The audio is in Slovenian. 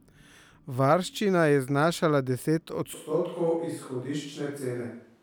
Varščina je znašala deset odstotkov izhodiščne cene.